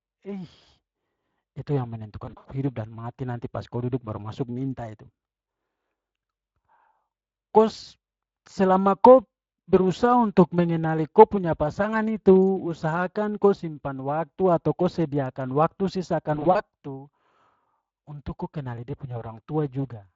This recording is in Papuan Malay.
itu yang menentukan ko pu hidup dan mati nanti pas ko duduk baru masuk minta itu. Kos- selama ko berusaha untuk mengenali ko punya pasangan itu, usahakan ko simpan waktu atau ko sediakan waktu, sisakan waktu untuk ko kenali dia punya orang tua juga.